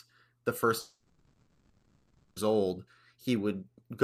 the first years old. He would